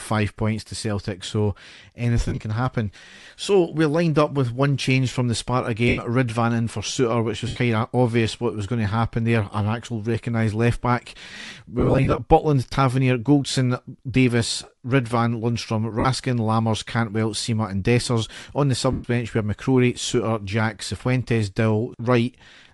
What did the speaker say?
five points to Celtic, so anything can happen. So we lined up with one change from the Sparta game, Ridvan in for Souttar, which was kind of obvious what was going to happen there, an actual recognised left back. We lined up Butland, Tavernier, Goldson, Davies, Ridvan, Lundstram, Raskin, Lammers, Cantwell, Sima and Dessers. On the subs bench we have McCrorie Torrey, Souttar, Jack, Cifuentes, Dill, Wright,